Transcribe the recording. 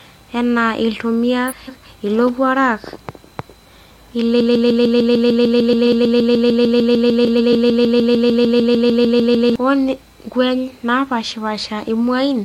enaa iltomia, ilowuarak, oo ng'ueny napaashipaasha imauin